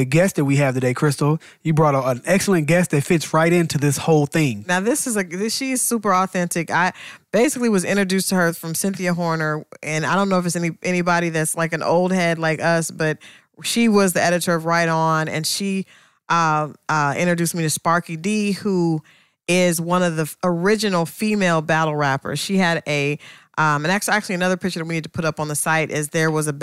guest that we have today, Crystal, you brought a, an excellent guest that fits right into this whole thing. Now this is a this, she is super authentic. I basically was introduced to her from Cynthia Horner, and I don't know if it's any anybody that's like an old head like us, but she was the editor of Right On, and she uh, uh, introduced me to Sparky D, who is one of the original female battle rappers. She had a, um, and actually, actually another picture that we need to put up on the site is there was a